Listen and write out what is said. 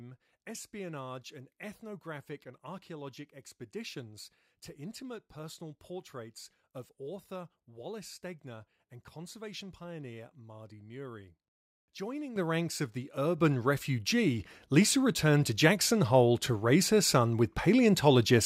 espionage, and ethnographic and archaeologic expeditions to intimate personal portraits of author Wallace Stegner and conservation pioneer Mardy Murie. Joining the ranks of the urban refugee, Lisa returned to Jackson Hole to raise her son with paleontologist